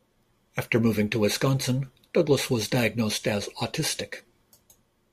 After moving to Wisconsin, Douglas was diagnosed as autistic.